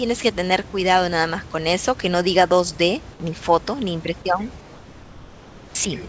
Tienes que tener cuidado nada más con eso, que no diga 2D, ni foto, ni impresión. Sí.